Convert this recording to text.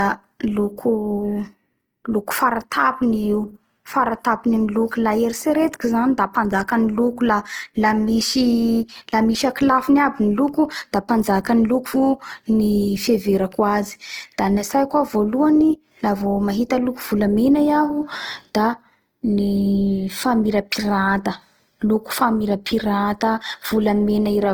da loko loko faratapony i io faratapony amy loko la eritseritiko zany da panjakany loko la misy akolafony aby la panjaka loko ny fieverako azy da gnatsaiko ao voalohany la vo mahita loko volamena iaho da ny famirapirata loko famirapirata volamena